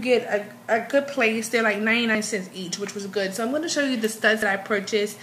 get a a good place. They're like 99 cents each, which was good. So I'm going to show you the studs that I purchased